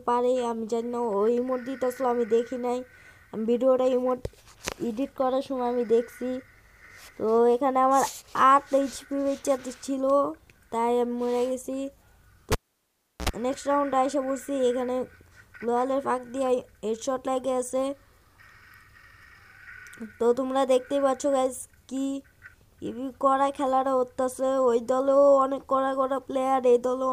পারে আমি জানি না ওই ইমোট দিতে আসলে আমি দেখি নাই ভিডিওটা ইমোট এডিট করার সময় আমি দেখছি তো এখানে আমার আট এইচপি বেচার ছিল তাই আমি মরে গেছি তো নেক্সট রাউন্ডে এসে পড়ছি এখানে লোয়ালের ফাঁক দিয়ে শট লাগে আছে তো তোমরা দেখতেই পাচ্ছ গাইজ কি করা খেলাটা হচ্ছে ওই দলেও অনেক করা করা প্লেয়ার এই দলেও